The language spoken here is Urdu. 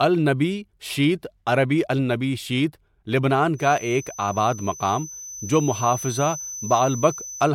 النبی شیت عربی النبي شيت لبنان کا ایک آباد مقام جو محافظہ بعلبک